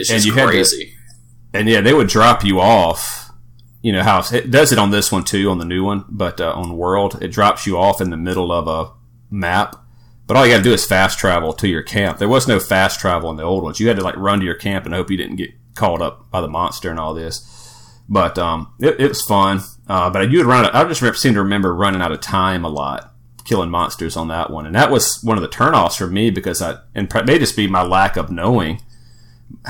it's just and crazy. To, and yeah, they would drop you off. You know how it does it on this one too, on the new one, but uh, on World, it drops you off in the middle of a map. But all you got to do is fast travel to your camp. There was no fast travel in the old ones. You had to like run to your camp and hope you didn't get caught up by the monster and all this. But um, it, it was fun. Uh, but I would run. Out, I just remember, seem to remember running out of time a lot, killing monsters on that one, and that was one of the turnoffs for me because I and it may just be my lack of knowing